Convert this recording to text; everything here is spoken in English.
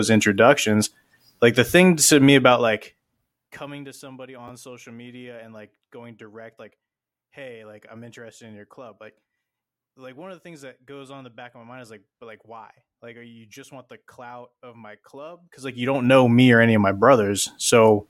those introductions like the thing to me about like coming to somebody on social media and like going direct like hey like i'm interested in your club like like one of the things that goes on in the back of my mind is like but like why like are you just want the clout of my club because like you don't know me or any of my brothers so